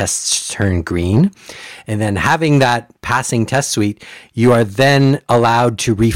tests turn green. And then having that passing test suite, you are then allowed to